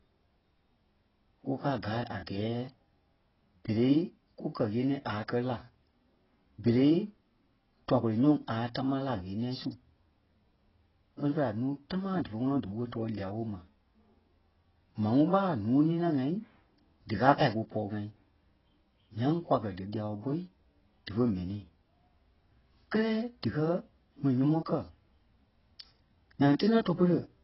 Kúkaa gàa a gɛɛ berei kù kɛ́ ɣeniɛi a kɛ́ la berei tua-pere nyɔ̂ŋ a tamaa la ɣeniɛi su kpɛ́ni fêi la nuu támaa dífe ŋɔnɔ díwolii tɔɔ lia-woo ma. Maa ŋuŋ ɓa núui ninai-ŋai dí ká pâi kúpɔɔ-ŋa. Nyaŋ kwa kɛ́ dí lia-woo-ɓó dífe mɛnii. Kɛ́lɛ díkɛ mɛnii nyɔmɔɔ kɛ̀, nyaŋ tina tɔɔ-pere